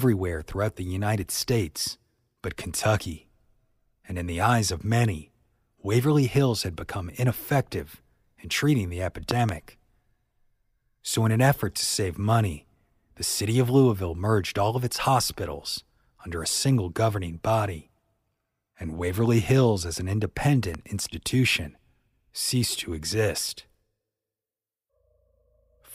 everywhere throughout the United States, but Kentucky. And in the eyes of many, Waverly Hills had become ineffective in treating the epidemic. So, in an effort to save money, the city of Louisville merged all of its hospitals under a single governing body, and Waverly Hills as an independent institution ceased to exist.